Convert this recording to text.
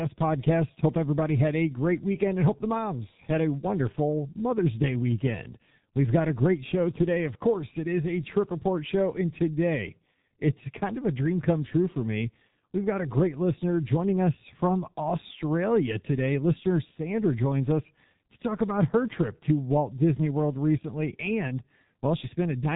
podcast. Hope everybody had a great weekend and hope the moms had a wonderful Mother's Day weekend. We've got a great show today. Of course, it is a trip report show, and today it's kind of a dream come true for me. We've got a great listener joining us from Australia today. Listener Sandra joins us to talk about her trip to Walt Disney World recently and well, she spent a night